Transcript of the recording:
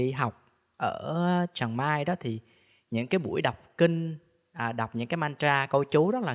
đi học ở Chiang Mai đó thì những cái buổi đọc kinh à, đọc những cái mantra câu chú rất là